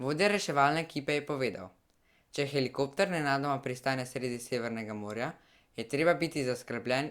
Vodja reševalne ekipe je povedal: "Če helikopter nenadoma pristane sredi Severnega morja, je treba biti zaskrbljen